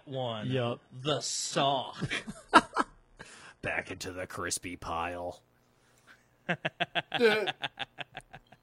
one. Yep. The sock. Back into the crispy pile.